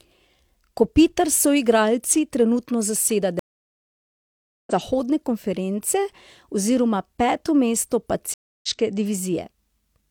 Kopitar s soigralci trenutno zaseda zahodne konference oziroma peto mesto pacifiške divizije.